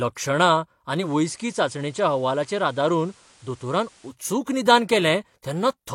लक्षणां आनी वैजकी चांचणेच्या अहवालाचेर आदारून दोतोरान अचूक निदान केलें तेन्ना